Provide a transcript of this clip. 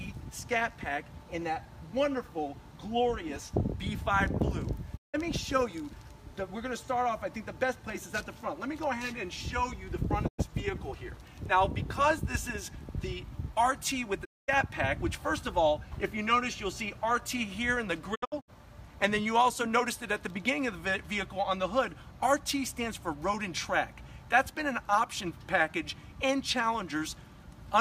Scat Pack in that wonderful, glorious B5 blue. Let me show you, that we're gonna start off, I think the best place is at the front. Let me go ahead and show you the front of this vehicle here. Now, because this is the RT with the Scat Pack, which first of all, if you notice, you'll see RT here in the grill, and then you also noticed it at the beginning of the vehicle on the hood. RT stands for Road and Track. That's been an option package in Challengers